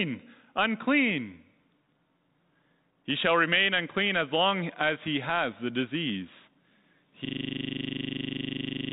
unclean. He shall remain unclean as long as he has the disease. He